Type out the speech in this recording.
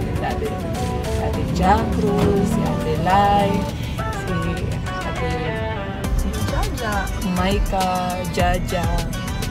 natin dati? Ate Jack Cruz, si Ate Lai, si Ate si Jaja, Maika, Jaja.